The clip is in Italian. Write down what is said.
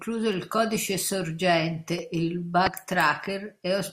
incluso il codice sorgente e il bug tracker, è